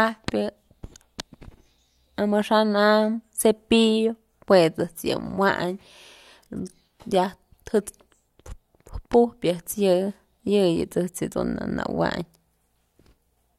xa'ajpyë amaxa'an am cepillo juë ëjt's yën wayn yaj tët's pujpyë ëjt's yëyë ëjt's dun na wayn.